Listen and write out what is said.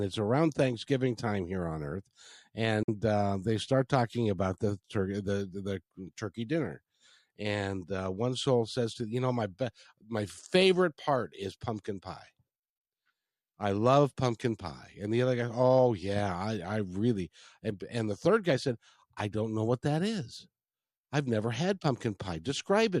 it's around thanksgiving time here on earth and uh, they start talking about the turkey the, the, the turkey dinner and uh, one soul says to you know my be- my favorite part is pumpkin pie i love pumpkin pie and the other guy oh yeah i i really and, and the third guy said i don't know what that is i've never had pumpkin pie describe it